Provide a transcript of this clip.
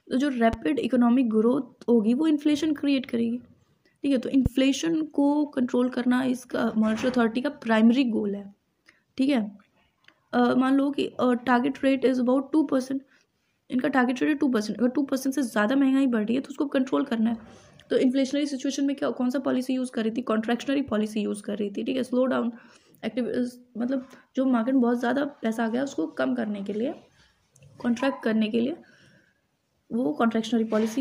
तो जो rapid economic growth होगी वो इन्फ्लेशन क्रिएट करेगी ठीक है तो इन्फ्लेशन को कंट्रोल करना इसका मॉनिटरी अथॉरिटी का प्राइमरी गोल है ठीक है मान लो कि target rate is about two percent इनका टारगेट रेट है टू परसेंट अगर टू परसेंट से ज़्यादा महंगाई बढ़ रही है तो उसको कंट्रोल करना है तो इन्फ्लेशनरी सिचुएशन में क्या कौन सा पॉलिसी यूज़ कर रही थी कॉन्ट्रैक्शनरी पॉलिसी यूज़ कर रही थी ठीक है स्लो डाउन एक्टिव मतलब जो मार्केट बहुत ज़्यादा पैसा आ गया उसको कम करने के लिए कॉन्ट्रैक्ट करने के लिए वो कॉन्ट्रैक्शनरी पॉलिसी